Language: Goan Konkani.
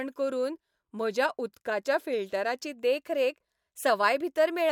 करून म्हज्या उदकाच्या फिल्टराची देखरेख सवायभितर